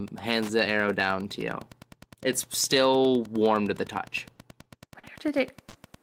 hands the arrow down to you. It's still warm to the touch. Where did it